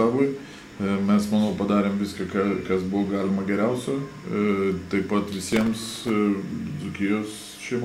štabui. Mes, manau, padarėm viską, kas buvo galima geriausio. Taip pat visiems Zukijos šeimos